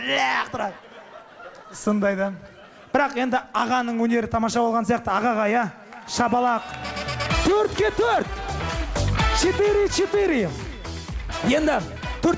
лақтырады Сындайдан, бірақ енді ағаның өнері тамаша болған сияқты ағаға иә шабалақ төртке төрт четыре четыре енді төртке